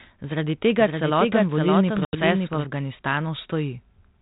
Zaradi tega celoten volilni proces v Afganistanu stoji.